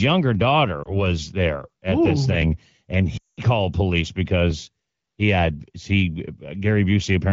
younger daughter was there at Ooh. this thing, and he called police because he had he Gary Busey